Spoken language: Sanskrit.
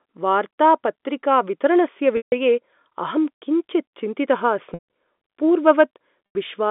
वार्तापत्रिकावितरणस्य विषये अहं किञ्चित् चिन्तितः अस्मि, पूर्ववत्